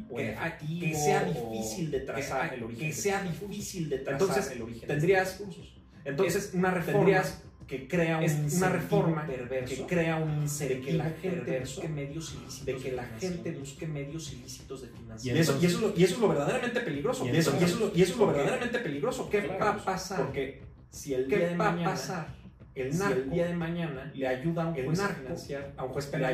o en efectivo, o Ah, que, sea difícil de trazar el origen de estos recursos. Entonces, tendrías es una reforma que crea un incentivo perverso de que la gente busque medios ilícitos de financiamiento. Y, eso, y, eso, es lo, es lo, verdaderamente peligroso, porque ¿qué va a pasar si el día de mañana el narco le